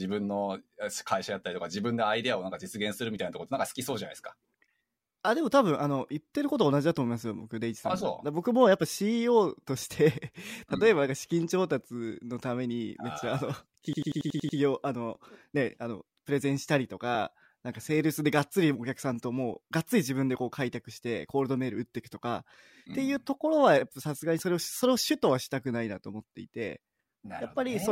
分の会社やったりとか、自分でアイデアをなんか実現するみたいなとこと、なんか好きそうじゃないですか。あでも多分あの言ってること同じだと思いますよ僕デイジさんあ僕もやっぱ CEO として例えばなんか資金調達のためにめっちゃあの企業あのねあのプレゼンしたりとかなんかセールスでがっつりお客さんともうがっつり自分でこう開拓してコールドメール打っていくとか、うん、っていうところはやっぱさすがにそれをそれを主とはしたくないなと思っていてね、やっぱりそ